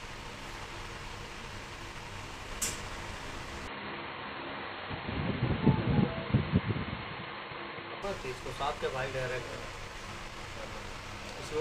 पर थी इसको साथ के भाई डायरेक्ट किसी